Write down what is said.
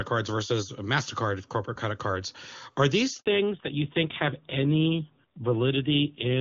cards versus MasterCard corporate credit cards. Are these things that you think have any validity